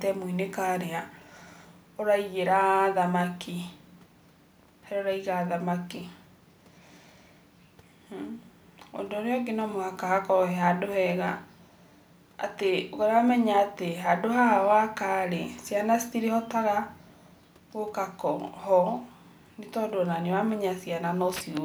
gatemu-inĩ karĩa, ũraigĩra thamaki, harĩa ũraiga thamaki. Ũndũ ũrĩa ũngĩ no mũhaka hakorwo he handũ hega, atĩ ũramenya atĩ, handũ haha waka-rĩ, ciana citirĩhotaga gũka ho, nĩtondũ ona nĩũramenya ciana no cigũe